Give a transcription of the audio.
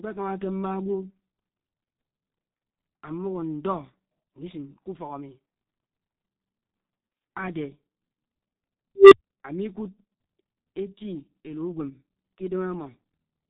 mkpè kámákè maa ágwò, ámi mbóhó ndó ndi ndi sin k'ufók ámi ádè, ámi kùd éti elu ùwem k'idem ámò,